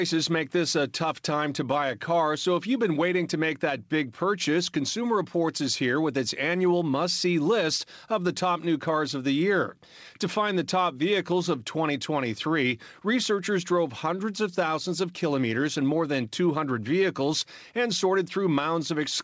prices make this a tough time to buy a car, so if you've been waiting to make that big purchase, Consumer Reports is here with its annual must see list of the top new cars of the year. To find the top vehicles of 2023, researchers drove hundreds of thousands of kilometers and more than 200 vehicles and sorted through mounds of